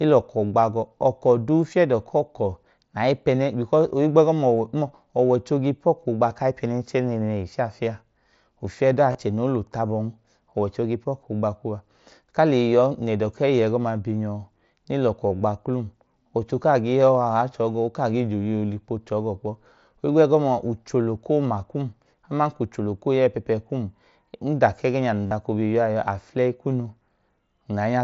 el’ọkọ gbo gọọ, ọkọ duu fiedọ kọkọ nai pene mọọ ọwọicho ge pọọkọ kai pẹnẹnchẹ nẹnẹhi fiafia ofeidu achẹ no l’otabọn ọwọichọ ge pọọkọ oogba kuwa. Nkaleyi yọọ nl’edo eeye ẹgọma binyọ ne l’ọkọ gbaklum ọwọicho kaa ge họha ọha chọọ gọọ okaa gee joyei olokpo tọọ gọọ kpọ. Hugbẹgọmaa uchulo koomakum aman k’uchulo ya ẹpẹpẹ kum nda kẹgẹẹnya num da ko bẹ yọọ a afulẹyi kunu, nlainya